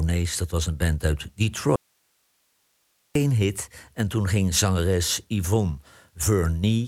Donees, dat was een band uit Detroit. geen hit en toen ging zangeres Yvonne Vernie